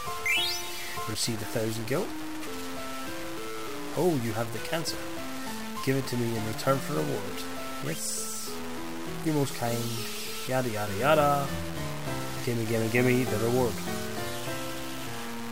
Receive a thousand gil. Oh, you have the cancer. Give it to me in return for reward. Yes. You're most kind. Yada, yada, yada. Gimme, gimme, gimme the reward.